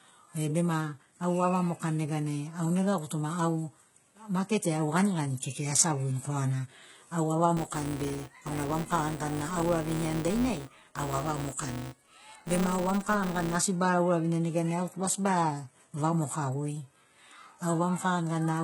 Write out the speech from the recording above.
bema au avamokani neganai au nega gutuma au maket ai au ganigani kekei asi avoini korana au avamokani be auna vamoka ganigani na aura viniani dainai au avamokani bema au vamoka ganigani asi bara uravinia neganai au tu asi ba vamoka goi au vamoka ganigani na